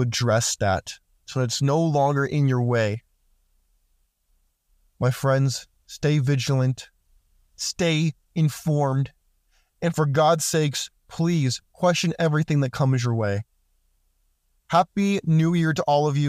address that so that it's no longer in your way. My friends, stay vigilant, stay informed, and for God's sakes, please question everything that comes your way. Happy New Year to all of